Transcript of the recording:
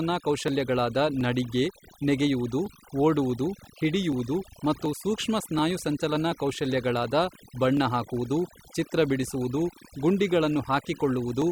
ಕೌಶಲ್ಯಗಳಾದ ನಡಿಗೆ ನೆಗೆಯುವುದು ಓಡುವುದು ಹಿಡಿಯುವುದು ಮತ್ತು ಸೂಕ್ಷ್ಮ ಸ್ನಾಯು ಸಂಚಲನಾ ಕೌಶಲ್ಯಗಳಾದ ಬಣ್ಣ ಹಾಕುವುದು ಚಿತ್ರ ಬಿಡಿಸುವುದು ಗುಂಡಿಗಳನ್ನು ಹಾಕಿಕೊಳ್ಳುವುದು